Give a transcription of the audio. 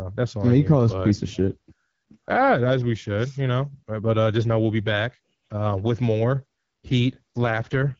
know. That's all. Yeah, I you call us a piece of shit. Ah, as we should, you know. But, but uh, just know we'll be back uh, with more heat, laughter,